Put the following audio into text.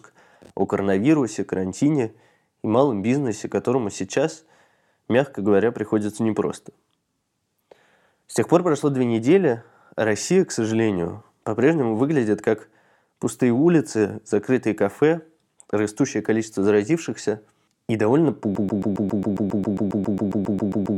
о коронавирусе, карантине и малом бизнесе, которому сейчас, мягко говоря, приходится непросто. С тех пор прошло две недели, а Россия, к сожалению, по-прежнему выглядит как пустые улицы, закрытые кафе, растущее количество заразившихся и довольно пугающая